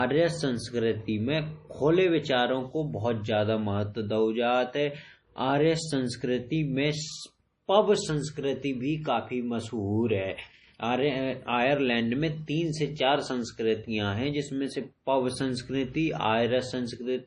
आयरिश संस्कृति में खुले विचारों को बहुत ज्यादा महत्व दाओ जात है। आयरिश संस्कृत में पब संस्कृति भी काफी मशहूर है। आयरलैंड में तीन से चार संस्कृतियाँ है जिमे से पब संस्कृति।